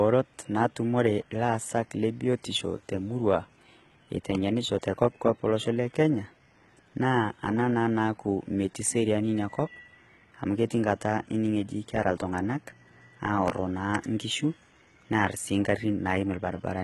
kiboorot naitumore llaasak le biotisho emurrua aiteng'enisho te kopkop tolosho le Kenya, naa anaa naa naaku metii seriani nyia kop amu ketii nkaata ning'i ajo keraa ltung'anak aoroo naa nkishuu neerr sii ng'arrin naiim lbarabarani.